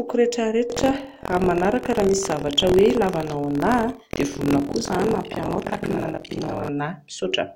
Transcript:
foko rehetra rehetra aho, amin'ny manaraka raha misy zavatra hoe hilavanao ahy dia vonona koa izaho hanampy anao tahaka ny nanampianao anahy. Misaotra